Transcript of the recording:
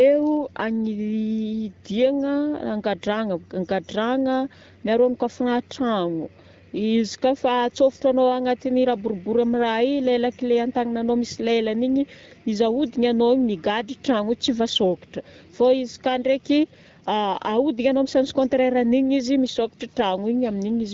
o, ani diagna, angadragna, angadragna, miharo anokafagna tragno. Izy ka fa atsofotranao agnatin'ny raha boribory amin'ny raha igny lay lakile amin'ny tagnananao misy lelany igny, izy ahodignanao igny migadra tragno io tsy voasôkatra. Fô izy ka ndraiky ahodignanao sens contrairen'igny izy, misôkatra tragno igny, amin'ignyizy